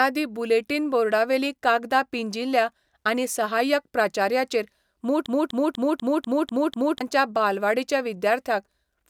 आदीं बुलेटिन बोर्डावेलीं कागदां पिंजिल्ल्या आनी सहाय्यक प्राचार्याचेर मूठ वर्सांच्या बालवाडीच्या विद्यार्थ्याक